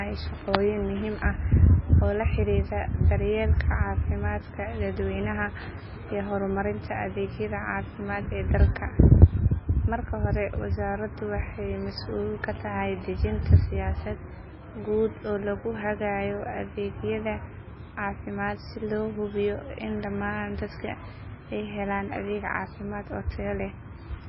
shaqooyin muhiim ah oo la xiriira daryeelka caafimaadka dadweynaha iyo horumarinta adeegyada caafimaad ee dalka. Marka hore wasaaraddu waxay mas’uul ka tahay dejinta siyaasad guud oo lagu hagayo adeegyada caafimaad si loo hubiyo in dhammaan dadka ay helaan adeeg caafimaad oo tayo leh.